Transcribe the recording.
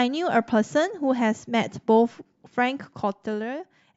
I knew a person who has met both Frank Cloutier